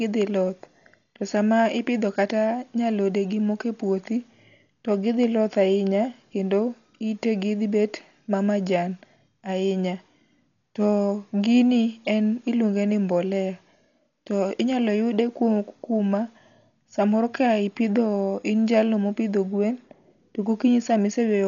gidhi loth to sama ipidho kata nya alodegi moko e puothi to gidhiloth ahinya kendo itegi dhibed mamajan ahinya to gini en iluonge ni mbolea to inyalo yude kuma samoro ka in jalno mopidho gwen to gokinyi samiseyweyo